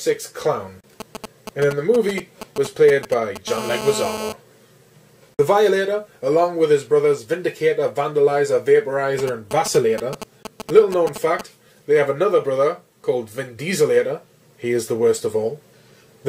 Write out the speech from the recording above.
6 clown, and in the movie was played by John Leguizamo. The Violator, along with his brothers Vindicator, Vandalizer, Vaporizer, and Vacillator. Little known fact, they have another brother called Vin He is the worst of all. The